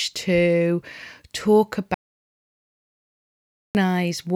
to talk about recognize